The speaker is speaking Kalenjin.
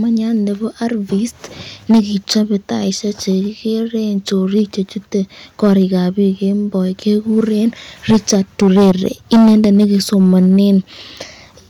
nebo RVIST nekichobe taishek chekikeren chorik chechute korikab biik kemoi kekuren Richard Urere, inendet nekisomonen